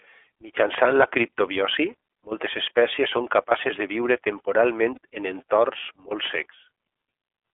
Mitjançant la criptobiosi moltes espècies són capaces de viure temporalment en entorns molt secs.